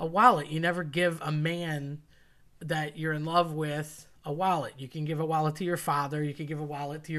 a wallet, you never give a man that you're in love with a wallet. You can give a wallet to your father, you can give a wallet to your